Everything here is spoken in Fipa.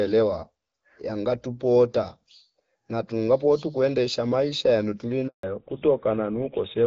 elewa yanga tupota na tunga poutwa kuendesha maisha yanotuli nayo kutokana nu ukosefu